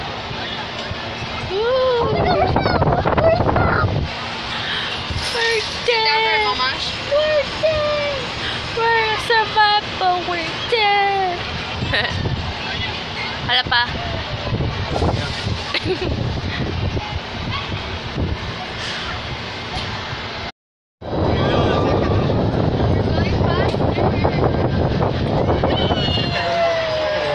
Hala pa.